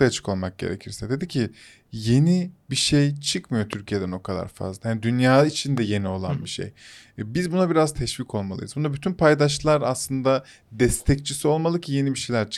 açık olmak gerekirse. Dedi ki yeni bir şey çıkmıyor Türkiye'den o kadar fazla. Yani dünya de yeni olan bir şey. E, biz buna biraz teşvik olmalıyız. Bunda bütün paydaşlar aslında destekçisi olmalı ki yeni bir şeyler